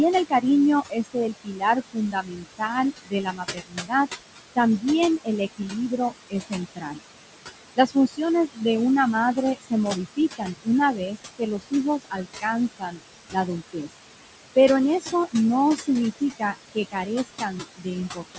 bien el cariño es el pilar fundamental de la maternidad, también el equilibrio es central. Las funciones de una madre se modifican una vez que los hijos alcanzan la adultez, pero en eso no significa que carezcan de